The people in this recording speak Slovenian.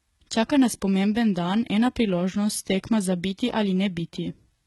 Čaka nas pomemben dan, ena priložnost, tekma za biti ali ne biti.